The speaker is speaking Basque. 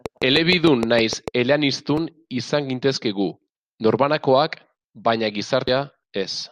Elebidun nahiz eleaniztun izan gintezke gu, norbanakoak, baina gizartea, ez.